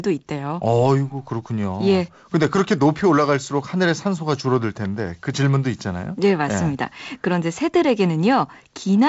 있대요. 어이구 그렇군요. 예. 근데 그렇게 높이 올라갈수록 하늘의 산소가 줄어들 텐데 그 질문도 있잖아요. 네, 맞습니다. 예. 그런데 새들에게는요.